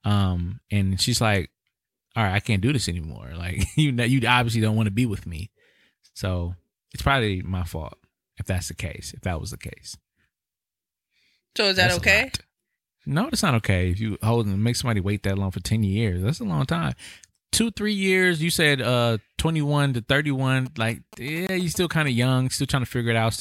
Um, and she's like, all right, I can't do this anymore. Like you know, you obviously don't want to be with me. So it's probably my fault if that's the case, if that was the case. So is that that's okay? No, it's not okay. If you hold and make somebody wait that long for 10 years, that's a long time. Two, three years, you said uh 21 to 31, like, yeah, you're still kind of young, still trying to figure it out,